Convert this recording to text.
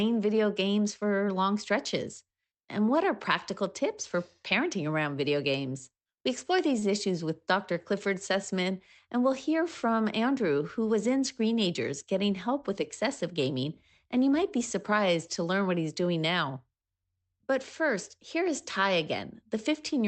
playing video games for long stretches? And what are practical tips for parenting around video games? We explore these issues with Dr. Clifford Sussman, and we'll hear from Andrew, who was in Screenagers getting help with excessive gaming, and you might be surprised to learn what he's doing now. But first, here is Ty again, the 15